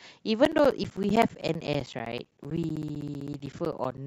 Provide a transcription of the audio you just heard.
even though if we have N_S right we differ or